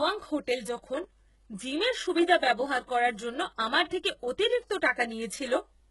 swank hotel যখন জিমের সুবিধা ব্যবহার করার জন্য আমার থেকে অতিরিক্ত টাকা নিয়েছিল,